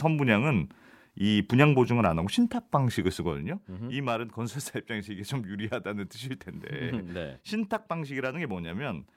선분양은 이 분양 보증을 안 하고 신탁 방식을 쓰거든요. 음흠. 이 말은 건설사 입장에서 이게 좀 유리하다는 뜻일 텐데 네. 신탁 방식이라는 게 뭐냐면